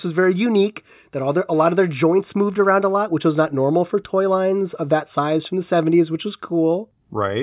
was very unique that all their a lot of their joints moved around a lot, which was not normal for toy lines of that size from the 70s, which was cool. Right.